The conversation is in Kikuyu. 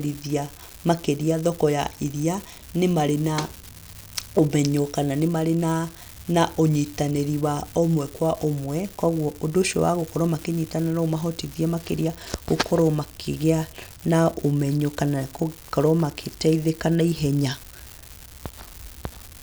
makĩria thoko ya iria nĩ marĩ na ũmenyo kana nĩ marĩ na ũnyitanĩri wa ũmwe kwa ũmwe, koguo ũndũ ũcio wa gũkorwo makĩnyitanĩra no ũmahotithie makĩria gũkorwo makĩgĩa na ũmenyo kana gũkorwo magĩteithĩka na ihenya.